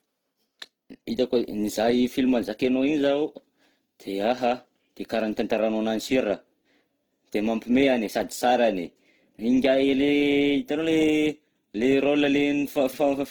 Hitako, nizaha i film nozakainao io zaho, de aha de karaha notantarainao ananjy si raha, de mampimehy any sady tsara any e, ingahy le hitanao le, le rôle le fa